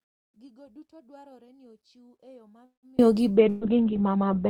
gibedo gi ngima maber.